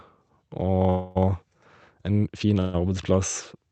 Og en fin arbeidsplass,